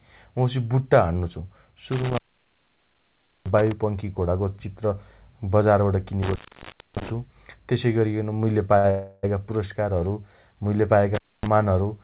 वाउँछि बुट्टा हान्नो छु । बायुपंखि घोणाको चित्र बजारबट किनिबट छु । तेसइगरिकन मुइले पाएका पुरस्कारहरु, मुइले पाएका सम्मानहरु